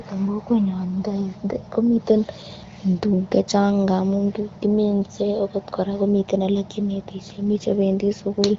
eng kokwenyon ii.komiten tukuk chechang ngamun kiminsee akot koraa komiten alak chenetisye eng sukul,